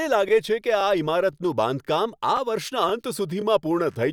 લાગે છે કે આ ઈમારતનું બાંધકામ આ વર્ષના અંત સુધીમાં પૂર્ણ થઈ